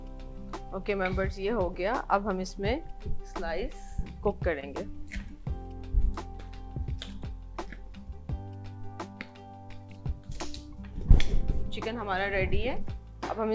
okay okay, members ये हो गया अब हम इसमें स्लाइस कुक करेंगे चिकन हमारा रेडी है अब हम